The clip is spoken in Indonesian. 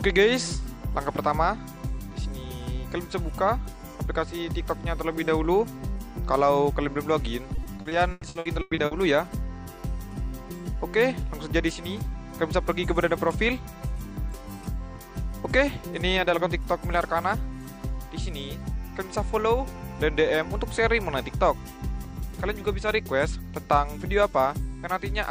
Oke guys, langkah pertama di sini kalian bisa buka aplikasi TikToknya terlebih dahulu. Kalau kalian belum login, kalian bisa login terlebih dahulu ya. Oke, langsung di sini. Kalian bisa pergi ke beranda profil Oke, ini adalah akun TikTok Miliar Kana. Di sini kalian bisa follow dan DM untuk seri mengenai TikTok. Kalian juga bisa request tentang video apa yang nantinya